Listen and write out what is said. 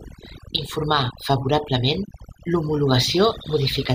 informar favorablement l'homologació modificativa.